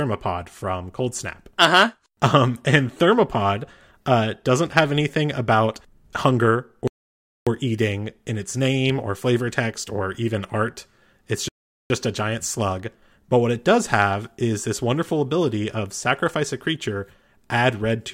Thermopod from Cold Snap. Uh huh. Um, and Thermopod uh, doesn't have anything about hunger or eating in its name or flavor text or even art. It's just a giant slug. But what it does have is this wonderful ability of sacrifice a creature, add red to